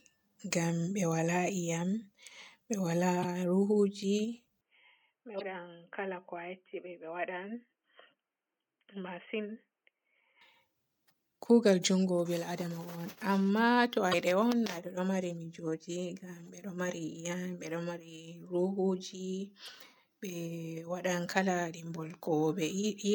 ngam be waala yi'am. Be waala ruhuji. Be waadan kala ko a yecci be be waadan. Masin kuugal njuungo biladama on amma to hayde ommi be ɗo maari mijuji ngam be ɗo maari yi'am be ɗo maari ruhuji. Be waadan kala dimbol ko be yi-yiɗi